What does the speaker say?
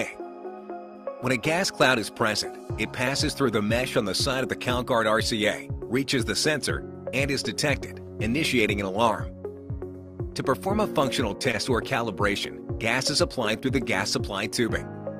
When a gas cloud is present, it passes through the mesh on the side of the CalGard RCA, reaches the sensor, and is detected, initiating an alarm. To perform a functional test or calibration, gas is applied through the gas supply tubing.